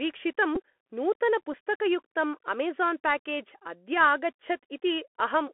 निरीक्षितं, नूतनपुस्तकयुक्तं Amazon package अद्य आगच्छत् इति अहम्